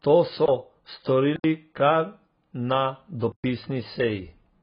To so storili kar na dopisni seji.